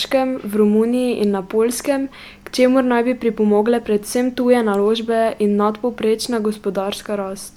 v Romuniji in na Poljskem, k čemur naj bi pripomogle predvsem tuje naložbe in nadpovprečna gospodarska rast.